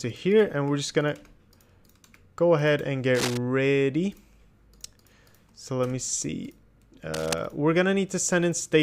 here and we're just going to go ahead and get ready. So let me see. Uh, we're going to need to send in state